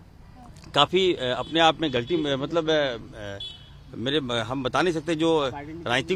काफ़ी अपने आप में गलती मतलब आ, मेरे हम बता नहीं सकते जो राजनीतिक